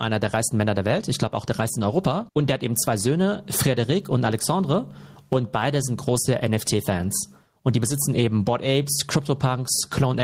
einer der reichsten Männer der Welt, ich glaube auch der reichsten in Europa. Und der hat eben zwei Söhne, Frédéric und Alexandre. Und beide sind große NFT-Fans. Und die besitzen eben Bored Apes, CryptoPunks,